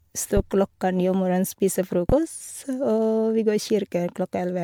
Stå opp klokka ni om morgenen, spise frokost, og vi gå i kirken klokka elleve.